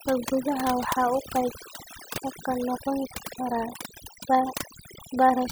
gudaha waxa uu qayb ka noqon karaa barashada